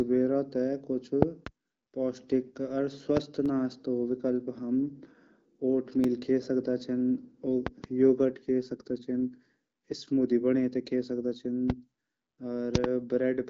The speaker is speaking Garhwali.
सुबेरो थै पौष्टिक और स्वस्थ नाश्ता विकल्प हम ओट मिल खै सकदा छन। यूयबट खै सकदा छन। स्मूदी बणै थै खै सकदा छन। अर ब्रेड